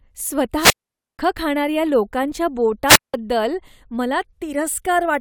स्वतची नखं खाणाऱ्या लोकांच्या बोटांबद्दल मला तिरस्कार